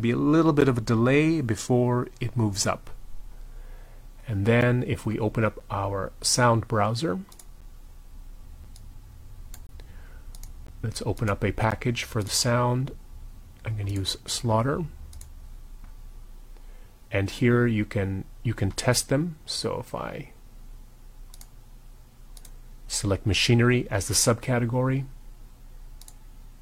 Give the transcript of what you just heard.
be a little bit of a delay before it moves up. And then if we open up our sound browser, let's open up a package for the sound. I'm going to use Slaughter. And here you can you can test them. So if I select machinery as the subcategory,